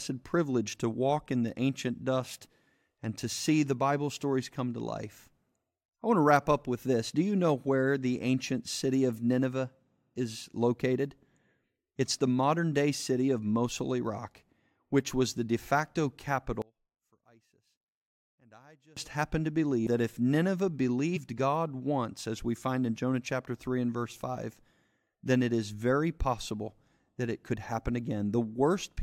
privilege to walk in the ancient dust and to see the Bible stories come to life. I want to wrap up with this. Do you know where the ancient city of Nineveh is located? It's the modern day city of Mosul, Iraq which was the de facto capital for ISIS. And I just happen to believe that if Nineveh believed God once, as we find in Jonah chapter 3 and verse 5, then it is very possible that it could happen again. The worst